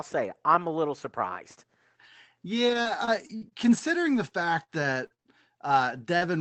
say I'm a little surprised. Yeah, uh, considering the fact that uh, Devyn